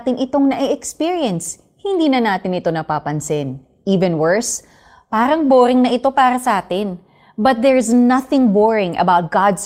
itong na-experience, hindi na natin ito napapansin. Even worse, parang boring na ito para sa atin. But there's nothing boring about God's